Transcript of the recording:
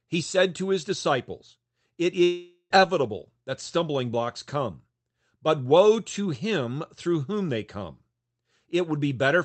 He said to his disciples, It is inevitable that stumbling blocks come, but woe to him through whom they come. It would be better